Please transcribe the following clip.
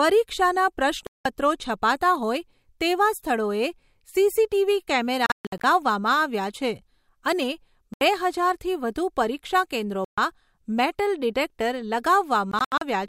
પરીક્ષાના પ્રશ્નપત્રો છપાતા હોય તેવા સ્થળોએ સીસીટીવી કેમેરા લગાવવામાં આવ્યા છે અને બે હજારથી વધુ પરીક્ષા કેન્દ્રોમાં મેટલ ડિટેક્ટર લગાવવામાં આવ્યા